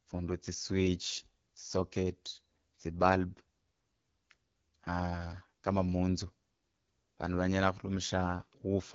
fundu, tsiswitche, tsisocket tsibulb aaah kama munzu vandu vanyala khurumishira woofer.